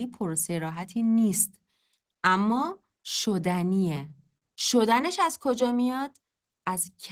پروسه راحتی نیست اما شدنیه شدنش از کجا میاد؟ از